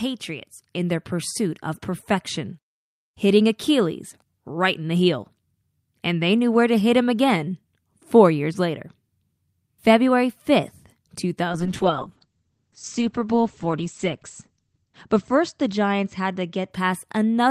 Patriots in their pursuit of perfection, hitting Achilles right in the heel. And they knew where to hit him again four years later. February 5th, 2012, Super Bowl 46. But first, the Giants had to get past another